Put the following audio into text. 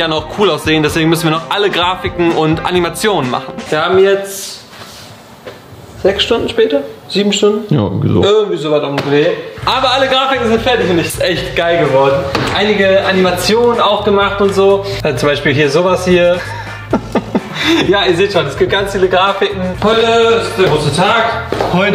ja noch cool aussehen, deswegen müssen wir noch alle Grafiken und Animationen machen. Wir haben jetzt sechs Stunden später? Sieben Stunden? Ja, irgendwie so. Irgendwie so weit um den Dreh. Aber alle Grafiken sind fertig und es ist echt geil geworden. Einige Animationen auch gemacht und so. Also zum Beispiel hier sowas hier. ja, ihr seht schon, es gibt ganz viele Grafiken. Heute ist der große Tag. Heute